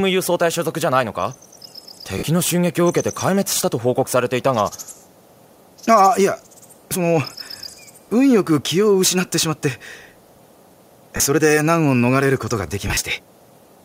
務輸送隊所属じゃないのか敵の襲撃を受けて壊滅したと報告されていたがああいやその運よく気を失ってしまってそれで難を逃れることができまして